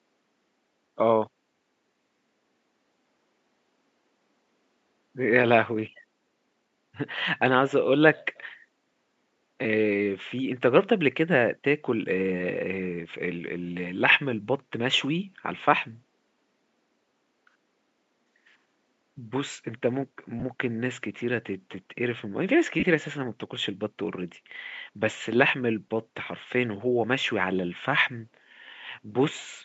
اه يا لهوي انا عايز اقول لك في انت جربت قبل كده تاكل آه، آه، ف- ال- ال- اللحم البط مشوي على الفحم بص انت ممكن ممكن ناس كتيرة تت- تتقرف من- في ناس كتيرة اساسا ما بتاكلش البط اوريدي بس لحم البط حرفيا وهو مشوي على الفحم بص